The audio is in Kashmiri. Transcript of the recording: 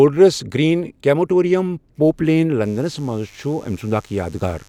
گولڈرَس گرین كر٘یمیٹورِیم، پوُپ لین، لندنَس منٛز چھُ أمۍ سُنٛد اكھ یادگار۔